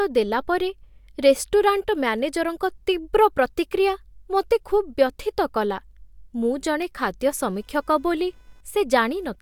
ଦେଲାପରେ, ରେଷ୍ଟୁରାଣ୍ଟ ମ୍ୟାନେଜରଙ୍କ ତୀବ୍ର ପ୍ରତିକ୍ରିୟା ମୋତେ ଖୁବ୍ ବ୍ୟଥିତ କଲା। ମୁଁ ଜଣେ ଖାଦ୍ୟ ସମୀକ୍ଷକ ବୋଲି ସେ ଜାଣି